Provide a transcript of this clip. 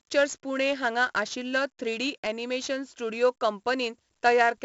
pictures Pune हांगा आशिल्लो three D animation studio कंपनीन तयार